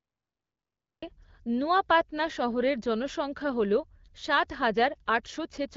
আদমশুমারি নুয়াপাতনা শহরের জনসংখ্যা হল সাত হাজার আটশো